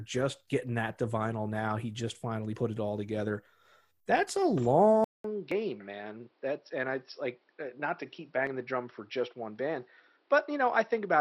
just getting that to vinyl now. He just finally put it all together. That's a long game, man. That's and it's like uh, not to keep banging the drum for just one band, but you know, I think about